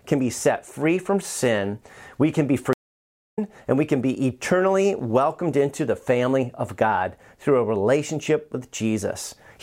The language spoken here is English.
can be set free from sin, we can be forgiven, and we can be eternally welcomed into the family of God through a relationship with Jesus.